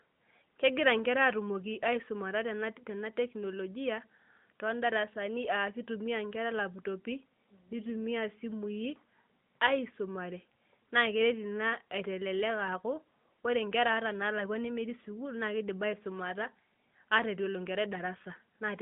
Kegira inkera atumoki asumata tena teknolojia ,toodarasani ah kitumia nkera laputopi, nitumia isimui, aisumare na keret ina aitelelek aaku, ore nkera ata naalakwa, nemetii sukuul na kidim ake aisumata, ata eitu elo enkerai darasa. Na